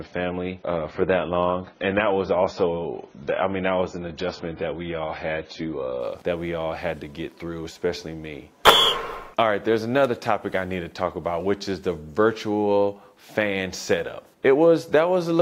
the family uh, for that long, and that was also I mean that was an adjustment that we all had to uh, that we all had to get through, especially me. All right, there's another topic I need to talk about, which is the virtual fan setup. It was, that was a